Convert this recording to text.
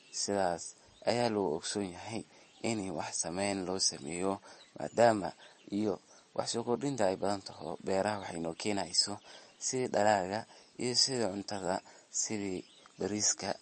sidhas ayaa lagu ogson yahay ini wax sameyn losameyo madama iyo wax so kordinta ay badan taho beraha waxey no kenayso sidhi dalaga iyo sidhi cuntada, sidhi bariska,